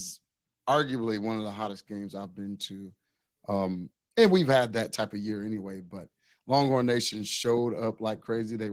arguably one of the hottest games I've been to, um, and we've had that type of year anyway. But Longhorn Nation showed up like crazy. They